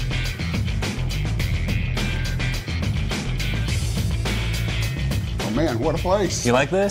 man, what a place. You like this?